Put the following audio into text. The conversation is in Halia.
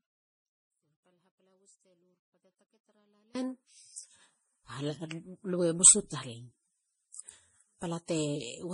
pal hapala wis te lur. gaba te taketara lalen. a lu e busu talam. Pala te